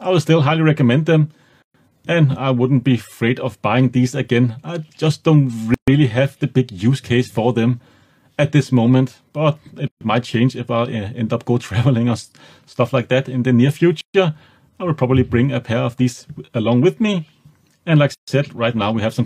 I would still highly recommend them. And I wouldn't be afraid of buying these again. I just don't really have the big use case for them at this moment, but it might change if I eh, end up go traveling or stuff like that in the near future. I will probably bring a pair of these along with me and like I said, right now we have some